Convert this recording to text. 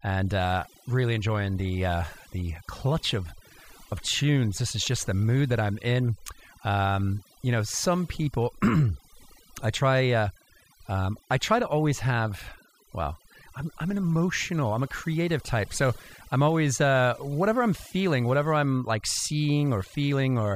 and uh, really enjoying the uh, the clutch of of tunes. This is just the mood that I'm in. Um, you know, some people, I try, uh, um, I try to always have. Well, I'm I'm an emotional, I'm a creative type, so I'm always uh, whatever I'm feeling, whatever I'm like seeing or feeling or